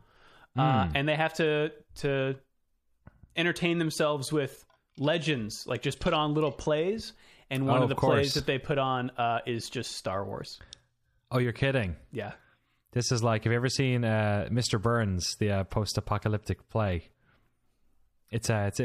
mm. and they have to to entertain themselves with legends, like just put on little plays. And one oh, of the of plays that they put on uh, is just Star Wars. Oh, you're kidding? Yeah. This is like have you ever seen uh, Mr. Burns, the post-apocalyptic play? it's a it's an